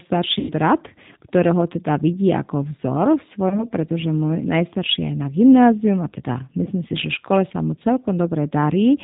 starší brat, ktorého teda vidí ako vzor svojho, pretože môj najstarší aj na gymnázium a teda myslím si, že škole sa mu celkom dobre darí,